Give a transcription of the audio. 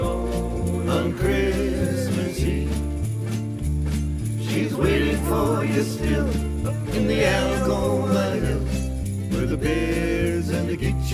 is still in the Algoma Hill, where the bears and the